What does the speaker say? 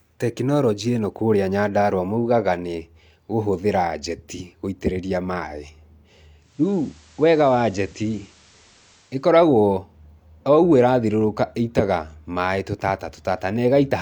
Tekinoronjĩ ĩno kũrĩa Nyandarua maugaga nĩ kũhũthĩra njeti gũitĩrĩria maaĩ. Rĩu wega wa njeti ĩkoragwo, o ũguo ĩrathirũrũka ĩitaga maaĩ tũtata tũtata na ĩgaita